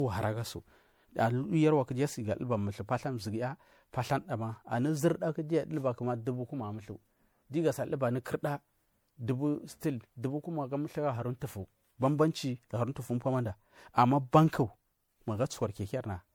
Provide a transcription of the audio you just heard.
haru agasu uyerwa ku gui adulba mutha pathu anu ziriya aga anuda anu zirda duyu anulba kuma dubu kumugapo mullche gou fasa dulba anu kurda chibu kumugapomthe aga hani mlirtu banbanchi haru mtutu jan upatsajada ama abanku magu a bukuri keke aban